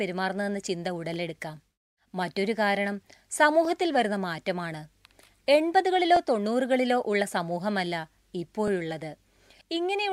പെരുമാറുന്നതെന്ന് ചിന്ത ഉടലെടുക്കാം മറ്റൊരു കാരണം സമൂഹത്തിൽ വരുന്ന മാറ്റമാണ് എൺപതുകളിലോ തൊണ്ണൂറുകളിലോ ഉള്ള സമൂഹമല്ല ഇപ്പോഴുള്ളത്